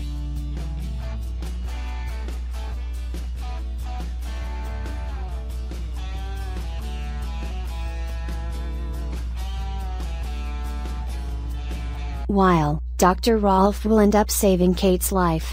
while, Dr. Rolf will end up saving Kate's life.